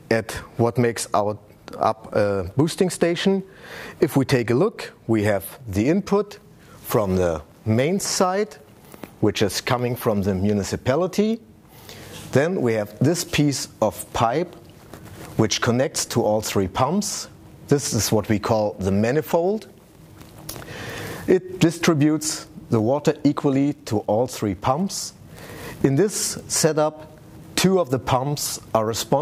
at what makes our up a boosting station. If we take a look, we have the input from the main side, which is coming from the municipality. Then we have this piece of pipe which connects to all three pumps. This is what we call the manifold. It distributes the water equally to all three pumps. In this setup, two of the pumps are